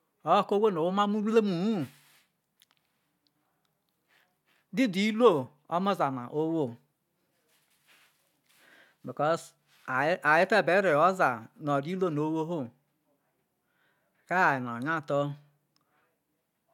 o ko owho no owo oma mo uruemu hu didi iruo omoza na owo? Because aye te be re ho oza no o rie iruo no owo ho ko ho aye na o nya tho